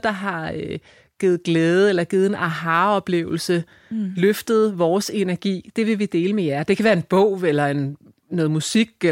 der har øh, givet glæde eller givet en aha-oplevelse, mm. løftet vores energi, det vil vi dele med jer. Det kan være en bog, eller en, noget musik,